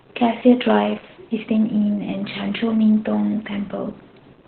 Cassia Drive Istay Inn and Chan Chor Min Tong Temple